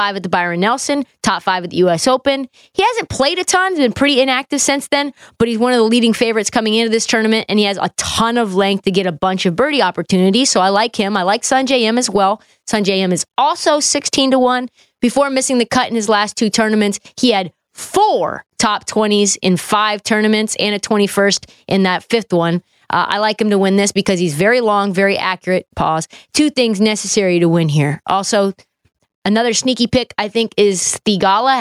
five at the Byron Nelson, top five at the US Open. He hasn't played a ton, been pretty inactive since then, but he's one of the leading favorites coming into this tournament, and he has a ton of length to get a bunch of birdie opportunities. So I like him. I like Sungjae Im as well. Sungjae Im is also 16 to 1. Before missing the cut in his last two tournaments, he had four top 20s in five tournaments and a 21st in that fifth one. Uh, I like him to win this because he's very long, very accurate. Pause. Two things necessary to win here. Also, another sneaky pick I think is Theegala